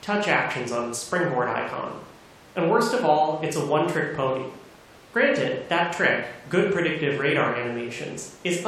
touch actions on its springboard icon. And worst of all, it's a one trick pony. Granted, that trick, good predictive radar animations, is